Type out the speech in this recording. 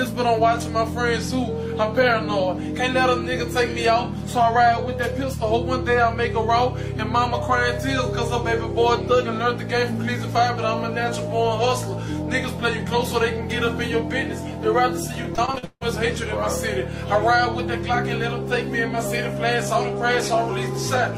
but I'm watching my friends too. I'm paranoid, can't let a nigga take me out. So I ride with that pistol, hope one day I make a route. And mama crying tears, cause her baby boy thug and learned the game from Cleveland Fire. but I'm a natural born hustler. Niggas play you close so they can get up in your business. They rather see you down, there's too much hatred in my city. I ride with that Glock and let them take me in my city. Flash all the crash, I release the shots.